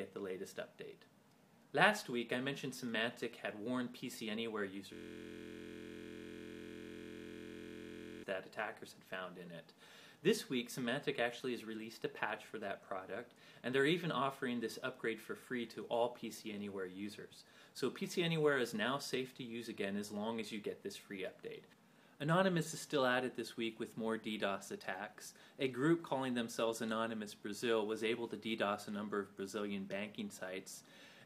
get the latest update. Last week, I mentioned Symantec had warned PC Anywhere users that attackers had found in it. This week, Symantec actually has released a patch for that product, and they're even offering this upgrade for free to all PC Anywhere users. So PC Anywhere is now safe to use again as long as you get this free update. Anonymous is still at it this week with more DDoS attacks. A group calling themselves Anonymous Brazil was able to DDoS a number of Brazilian banking sites.